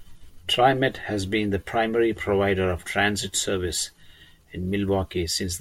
TriMet has been the primary provider of transit service in Milwaukie since